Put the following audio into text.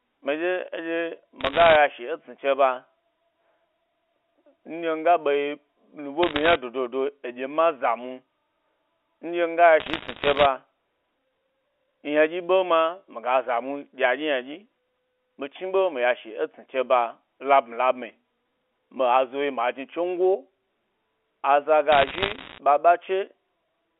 miɗye eɗye, miga yashi e tsni cho ba nɗye nga ɓe yi nubo ɓiya dodo do eɗye ma zamu nɗye nga yashi tsni che ba yna ɗyi ɓe ma miga zamu ɗye a dyi yna dyi mi chniɓe mi yashi e tsni che ba labmi labmi ma zowyi majni tsongo. Azaga zhi-ɓa ɓa che